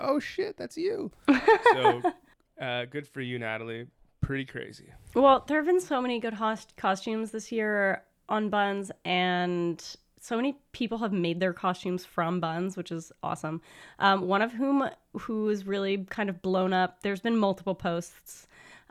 oh shit, that's you. so uh, good for you, Natalie. Pretty crazy. Well, there have been so many good host- costumes this year on buns and so many people have made their costumes from buns, which is awesome. Um, one of whom who is really kind of blown up. There's been multiple posts.